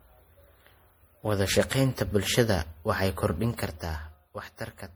Wadashaqeynta bulshada waxay kordhin kartaa waxtarka